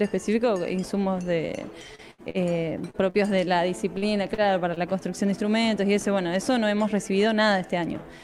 específico, insumos de eh, propios de la disciplina, claro, para la construcción de instrumentos y eso, bueno, eso no hemos recibido nada este año.